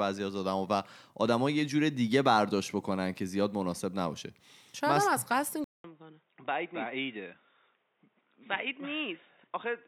بعضی از آدم و آدما یه جور دیگه برداشت بکنن که زیاد مناسب نباشه شاید از قصد این کارو میکنه بعید نیست بعید نیست آخه